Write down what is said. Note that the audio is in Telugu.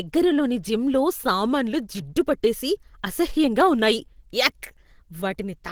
దగ్గరలోని జిమ్లో సామాన్లు జిడ్డుపట్టేసి అసహ్యంగా ఉన్నాయి. యాక్! వాటిని